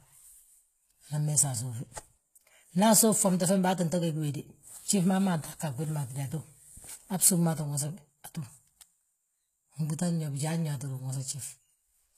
anan meesa a suufi. Nda asów ffomte fembe, aa tti to gegi wéde, gjif ma hamma antaasga a gwili ma hatíde atów. Han bsúmaa tti wosa bi, atów. Gbúutan yo bijaan yo aa ttúur ginwosa gjif,